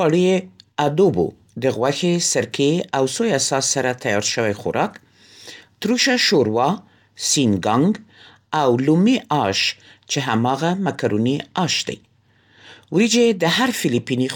خواړه یې ادوبو (د غوښې، سرکې او سویا ساس سره تیار شوی خوراک)، تروشه شوروا (سینګانګ)، او لومي آش چې هماغه مکروني آش دی. ورېجې د هر فیلیپیني